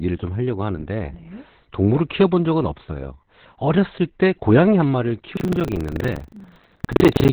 얘기를 좀 하려고 하는데 네. 동물을 키워본 적은 없어요. 어렸을 때 고양이 한 마리를 키운 적이 있는데 음. 그때 제